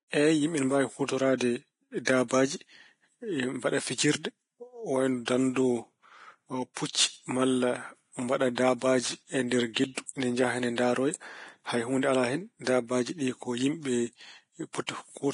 Eey, yimɓe ine mbaawi huutoraade daabaaji mbaɗa fijirde wayno danndoo pucci. Malla mbaɗa daabaaji e nder geddu, ne njaha ne ndaaroya. Hay huunde alaa hen. Daabaaji ɗi ko yimɓe poti